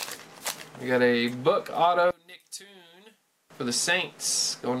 We got a Book Auto Toon for the Saints. Going